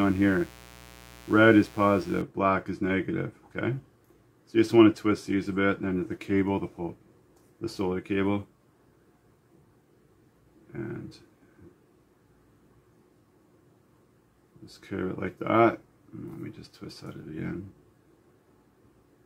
on here, red is positive, black is negative, okay? So you just want to twist these a bit, and then the cable, the, the solar cable. And just curve it like that. And let me just twist that at the end.